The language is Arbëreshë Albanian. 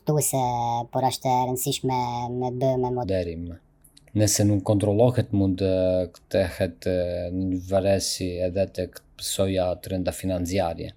argëtuese, por asht e rëndësishme me e bë me moderim. Nëse nuk kontrollohet, mund të kthehet në një varësi edhe të ketë pasoja të rënda financiare.